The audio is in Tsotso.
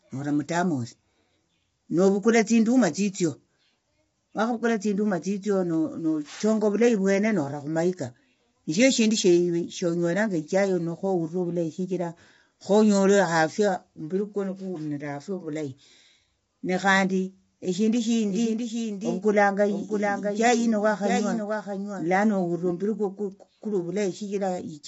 nora mutamosi novukula tsinduma tsitsio wakhavukula tsinduma tsitsio nochonga ovuleyi vwene nora khumaika nisho eshindu shonyweranga echai khohulire ovuleyi shichira khonyole hafia mbiri kukwo nikuli nende afia ovulayi nekhandi eshindu shindi ovukulanga ichai hino wakhanywa lano ohulira omumbiri kwo kuli ovulayi shichira